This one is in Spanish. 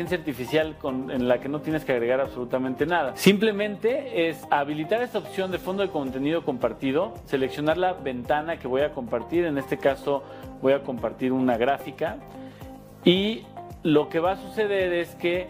artificial en la que no tienes que agregar absolutamente nada. Simplemente es habilitar esta opción de fondo de contenido compartido, seleccionar la ventana que voy a compartir, en este caso voy a compartir una gráfica y lo que va a suceder es que